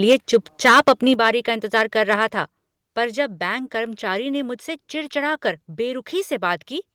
लिए चुप चाप अपनी बारी का इंतजार कर रहा था, पर जब बैंक कर्मचारी ने मुझसे चिड़चिड़ा कर बेरुखी से बात की